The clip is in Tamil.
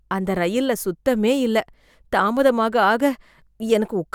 அந்த ரயில்ல சுத்தமே இல்ல, தாமதமாக ஆக எனக்கு